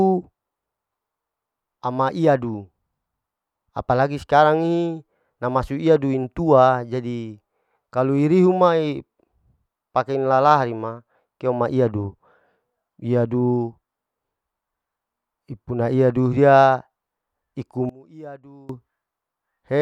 ama iyadu apa lagi skarang i, nama sui'adu intua, jadi kalu irihu mai paken lalahi ma keo ma iyadu, iyadu ipuna iyadu hiya ikimu iyadu